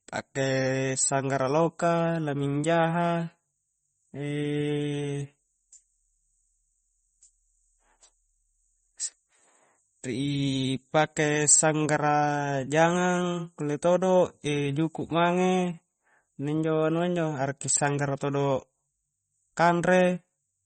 pake sanggara loka, lamengjaha ri pake sanggara jangang kulle todo, juku' mange punna injo anua injo, a'rakki sanggara todo kanre